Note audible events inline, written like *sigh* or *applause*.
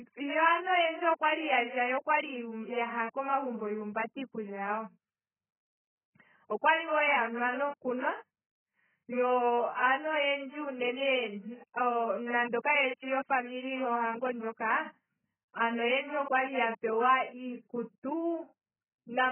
hwiya aantu oyendji okwali yalya yaha komagumbo yuumbata iikulya yawo, okwali wo yanwa nokunwa, yo aantu oyendji uunene *hesitation* nande kayeshi yofamily ho hango ndjoka, aantu oyendji okwali ya pewa iikutu, naamba